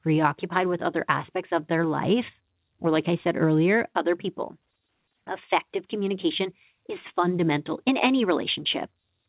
preoccupied with other aspects of their life, or like I said earlier, other people. Effective communication is fundamental in any relationship,